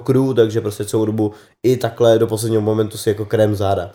crew, takže prostě celou dobu i takhle do posledního momentu si jako krem záda.